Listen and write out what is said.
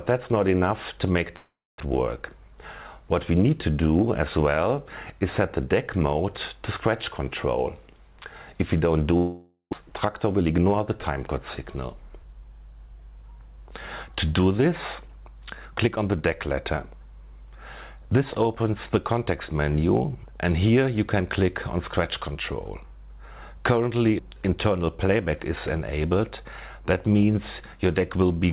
that's not enough to make work. What we need to do as well is set the deck mode to scratch control. If we don't do Traktor will ignore the timecode signal. To do this, Click on the deck letter. This opens the context menu and here you can click on scratch control. Currently internal playback is enabled. That means your deck will be